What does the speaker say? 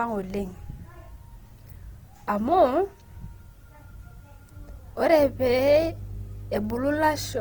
ang oleng, amu ore pee ebulu lasho